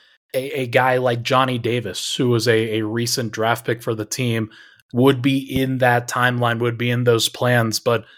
a, a guy like Johnny Davis, who was a, a recent draft pick for the team, would be in that timeline, would be in those plans, but